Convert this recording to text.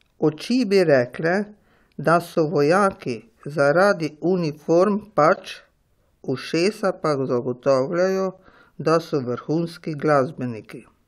Oči bi rekle, da so vojaki, zaradi uniform pač, ušesa pa zagotavljajo, da so vrhunski glasbeniki.